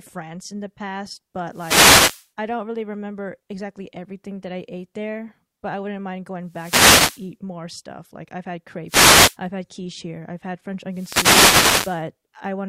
France in the past, but like I don't really remember exactly everything that I ate there, but I wouldn't mind going back there to eat more stuff. Like I've had crepes here, I've had quiche here, I've had French onion soup here, but I want